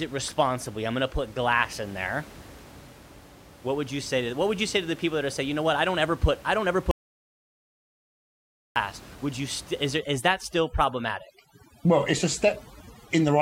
it responsibly. I'm going to put glass in there. What would you say to what would you say to the people that are saying, you know what, I don't ever put I don't ever put glass. Would you st- is there, is that still problematic? Well, it's a step in the right